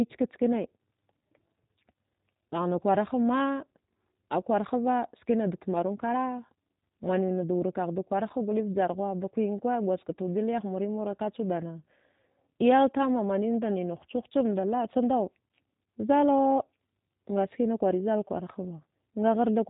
wiska chkanee baghna kwara hamma akakwara havva bgaghna tmarun kara manwinada wurakaghda kwara ha gole vjarghwa ba kwingkwa bagwadjgaft wujil yahmuri mura kachud ana iyal tamau manwi zuda nina huchuchamda laə chandau zalau ngaskina kwari zal kwara hava ngaghartha